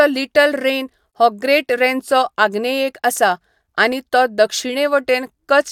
little Rann हो great रॅनचे आग्नेयेक आसा, आनी तो दक्षिणेवटेन